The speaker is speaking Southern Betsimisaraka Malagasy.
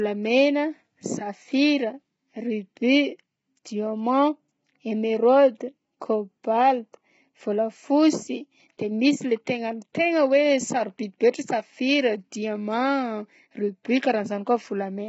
volamena, safira, rubis, diamant, émeraude, cobalt, volafosy de misy le tegna tegna hoe sarobidy be ohatra safira, diamant, rubis, karahan'zany koa volamena.